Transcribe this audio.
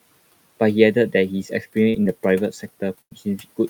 but he added that his experience in the private sector puts him in good